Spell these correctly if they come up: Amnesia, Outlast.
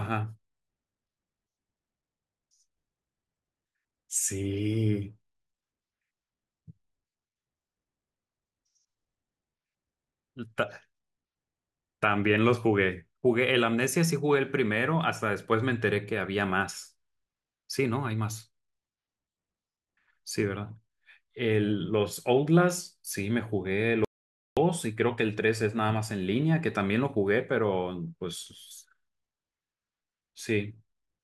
ajá. Sí, Ta- también los jugué. Jugué el Amnesia, sí jugué el primero, hasta después me enteré que había más. Sí, ¿no? Hay más. Sí, ¿verdad? El- los Outlast, sí, me jugué dos y creo que el tres es nada más en línea, que también lo jugué, pero pues sí,